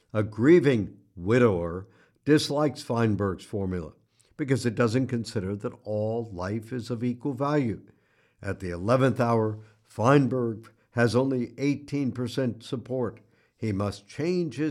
A grieving widower dislikes Feinberg's formula because it doesn't consider that all life is of equal value. At the 11th hour, Feinberg has only 18% support. He must change his